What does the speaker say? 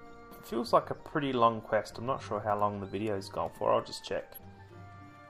feels like a pretty long quest. I'm not sure how long the video's gone for. I'll just check.